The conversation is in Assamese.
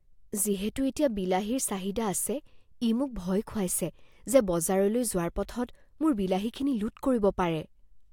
যিহেতু এতিয়া বিলাহীৰ চাহিদা আছে, ই মোক ভয় খুৱাইছে যে বজাৰলৈ যোৱাৰ পথত মোৰ বিলাহীখিনি লুট কৰিব পাৰে।